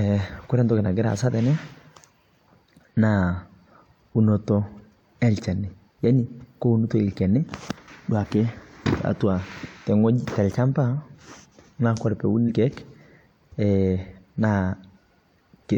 Eeh kore ntoki nagira aasa tene naa unuto e elchani yaani keunutoi elchani duake teatua te ng'oji te ilchambaa naaku kore pee euni lkiek eeh naa